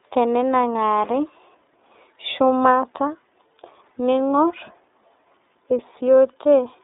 tenenangari shumata ningur esiote